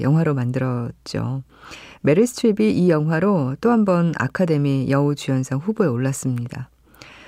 영화로 만들었죠. 메리 스트립이 이 영화로 또 한 번 아카데미 여우주연상 후보에 올랐습니다.